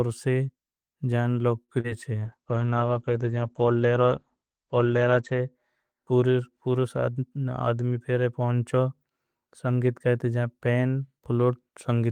कुर्सी जान लोग पिरे चे कहते हैं जान पोल लेरा चे साथ पुरुष। आदमी पिरे पहुंचो संगीत कहते हैं जान पैन। पुलोट संगीत